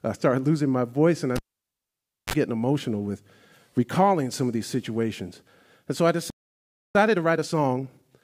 uh, started losing my voice and I getting emotional with recalling some of these situations. And so I decided to write a song